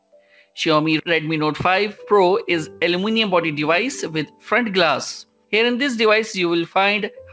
Xiaomi Redmi Note 5 Pro is aluminum body device with front glass. Here in this device you will find